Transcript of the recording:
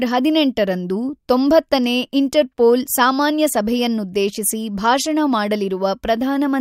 18ರಂದು 90ನೇ ಇಂಟರ್ಪೋಲ್ ಸಾಮಾನ್ಯ ಸಭೆಯನ್ನುದ್ದೇಶಿಸಿ ಭಾಷಣ ಮಾಡಲಿರುವ ಪ್ರಧಾನಮಂತ್ರಿ